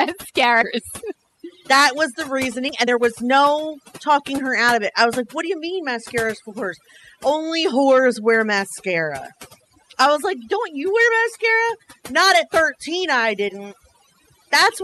mascara whores. That was the reasoning, and there was no talking her out of it. I was like, "What do you mean mascara is for whores? Only whores wear mascara." I was like, "Don't you wear mascara?" Not at 13 I didn't. That's